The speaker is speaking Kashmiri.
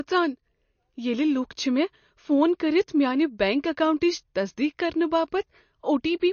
کھوژان ییٚلہ لوٗکھ چھ مےٚ فون کٔرتھ میٛانہ بنٛک اکاونٛٹٕچ تصدیٖق کرنہٕ باپتھ او ٹی پی